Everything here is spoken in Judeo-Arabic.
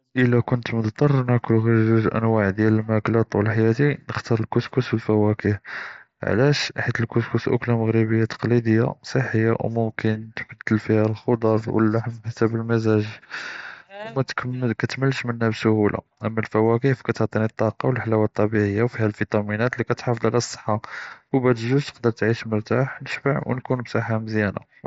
אלא כנת נפתר באש נאכל ג'וג אנואע דיאל אלמאכלה טול חיאתי, נכתאר אלכסכס ואלפוואכה, עלאש؟ חית אלכסכס אוכלה מגרביה תקלעידיה צחיה אוא מומכן תבדל פיהא אלח'דר ואללחם חסב אלמזאג', אוא מא כתמלש מנהא בסהולה, ואמא אלפוואכה כעתעִי לכ א־לטאקה ואלחלאוה טביעיה אוא פיהא אלפיטאמינט ללי כאתחאצ'ף עלא א־צחה, אוא בהדא א־ז'וז תקדר תעיש מרתאח, תשבע ונהון בצחה מזיאנה,